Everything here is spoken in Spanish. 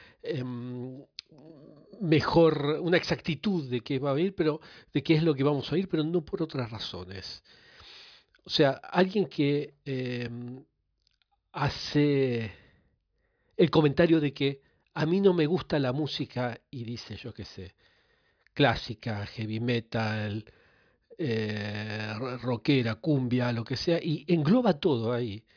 em, mejor, una exactitud de qué va a venir, pero de qué es lo que vamos a oír, pero no por otras razones. O sea, alguien que em, hace el comentario de que a mí no me gusta la música y dice, yo qué sé, clásica, heavy metal, eh, rockera, cumbia, lo que sea, y engloba todo ahí.